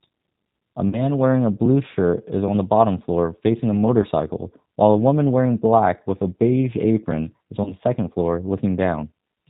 A man wearing a blue shirt is on the bottom floor facing a motorcycle while a woman wearing black with a beige apron is on the second floor looking down